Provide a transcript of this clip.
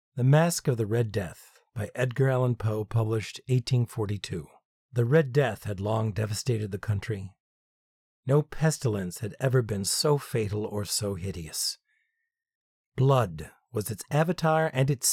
The Masque of the Red Death by Edgar Allan Poe, published 1842. The Red Death had long devastated the country. No pestilence had ever been so fatal or so hideous. Blood was its avatar and its